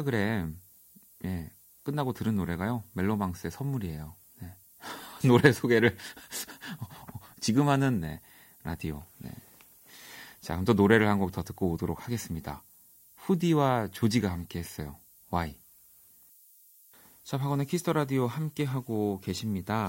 키스타그램 예 끝나고 들은 노래가요 멜로망스의 선물이에요. 네. 노래 소개를 지금 하는 네, 라디오. 네. 자, 그럼 또 노래를 한 곡 더 듣고 오도록 하겠습니다. 후디와 조지가 함께 했어요. Why? 자, 박원의 키스터 라디오 함께 하고 계십니다.